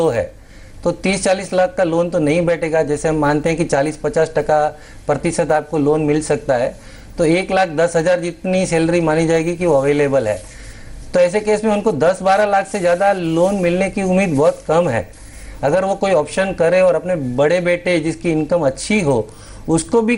लो है तो 30-40 लाख का लोन तो नहीं बैठेगा जैसे हम मानते हैं कि 40-50 टका प्रतिशत आपको लोन मिल सकता है तो एक लाख दस हज़ार जितनी सैलरी मानी जाएगी कि वो अवेलेबल है तो ऐसे केस में उनको 10-12 लाख से ज़्यादा लोन मिलने की उम्मीद बहुत कम है अगर वो कोई ऑप्शन करे और अपने बड़े बेटे जिसकी इनकम अच्छी हो उसको भी